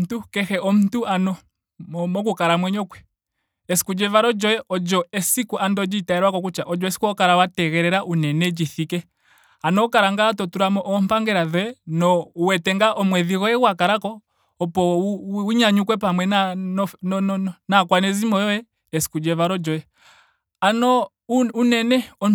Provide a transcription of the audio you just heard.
kehe omuntu ano moku kalamwenyo kwe. esiku lyevalo lyoye olyo esiku ando liitayelwako kutya olyo esiku ho kala wa tegelela unene li thike. ano ho kala ngaa to tulamo oompangela no- wu wete ngaa omwedhi goye gwa kalako. opo wu- wu nyanyukwe pamwe na- na- no- naakwanezimo yoye. esiku lyevalo lyoye. Ano unene omuntu